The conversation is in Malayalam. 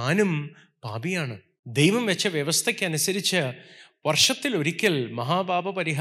താനും പാപിയാണ് ദൈവം വെച്ച വ്യവസ്ഥയ്ക്കനുസരിച്ച് വർഷത്തിൽ ഒരിക്കൽ മഹാപാപ പരിഹാര